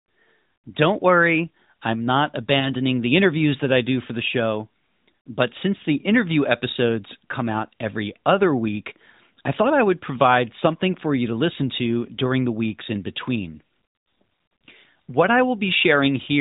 Don't worry, I'm not abandoning the interviews that I do for the show, but since the interview episodes come out every other week, I thought I would provide something for you to listen to during the weeks in between. What I will be sharing here